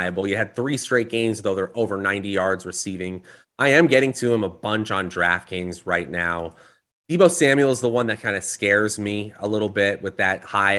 You had three straight games, though they're over 90 yards receiving. I am getting to him a bunch on DraftKings right now. Deebo Samuel is the one that kind of scares me a little bit with that high